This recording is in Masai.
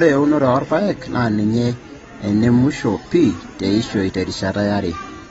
Ore eunore oo rpayek naa ninye enemushoo pii teishoi terishata yare.